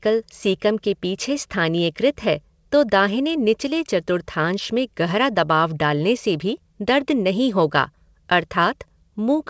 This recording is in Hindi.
सीकम के पीछे स्थानीयकृत है, तो दाहिने निचले चतुर्थांश में गहरा दबाव डालने से भी दर्द नहीं होगा अर्थात मूक